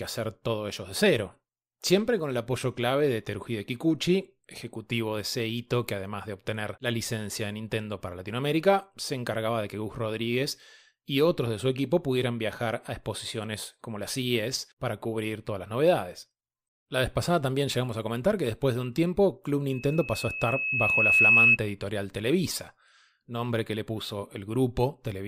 que hacer todo ellos de cero. Siempre con el apoyo clave de Teruhide Kikuchi, ejecutivo de Seito, que además de obtener la licencia de Nintendo para Latinoamérica, se encargaba de que Gus Rodríguez y otros de su equipo pudieran viajar a exposiciones como la CES para cubrir todas las novedades. La despasada pasada también llegamos a comentar que después de un tiempo Club Nintendo pasó a estar bajo la flamante editorial Televisa, nombre que le puso el grupo